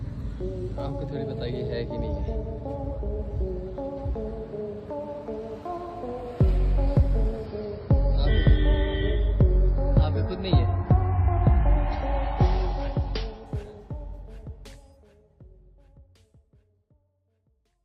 आपको थोड़ी बताइए है कि नहीं है आप, आप खुद नहीं है